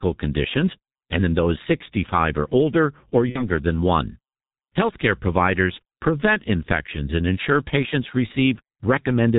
conditions, and in those 65 or older or younger than one. Healthcare providers prevent infections and ensure patients receive recommended